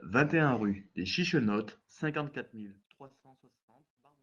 vingt et un rue des Chichenottes, cinquante-quatre mille trois cent soixante Barbonville